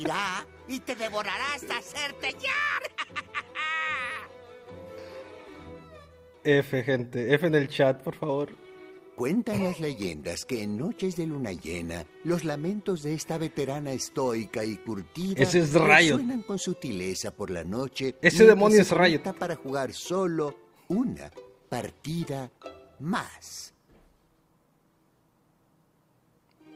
hervirá y te devorará hasta hacerte estallar. F, gente. F en el chat, por favor. Cuentan las leyendas que en noches de luna llena, los lamentos de esta veterana estoica y curtida suenan con sutileza por la noche. Ese demonio es Para jugar solo una partida más.